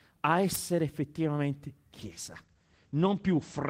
a essere effettivamente chiesa. Non più